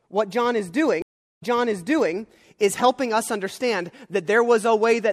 What John is doing is helping us understand that there was a way that